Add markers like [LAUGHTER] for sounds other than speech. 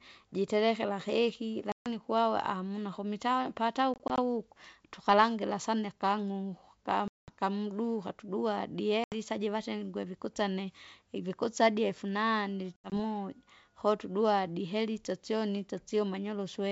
jiterekera hehi lakini kwawa amuna kumita pataukwa ukwa. Tukalangire sana ifang'uku pamu akamduha tuduha dielisa jivatengwe vikusana, ivikusa adi efunane lita moja [NOISE] kotuduadie heritsa tsyoni isyosyumanya uluswena.